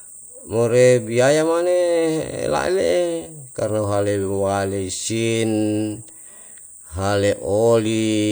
Mo re biaya mane ela'e le'e, karna hale luhuwale waerisin, hale oli,